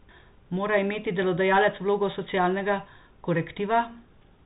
Mora imeti delodajalec vlogo socialnega korektiva?